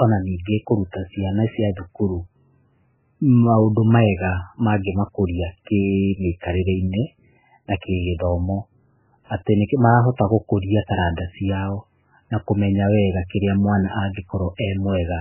ona ningĩ kũruta ciana cia thukuru maũndũ mega mangĩmakũria kĩmĩikarĩre-inĩ, na kĩgĩthomo. Atĩ nĩ marahota gũkũria taranda ciao na kũmenya wega kĩrĩa mwana angĩkorwo e mwega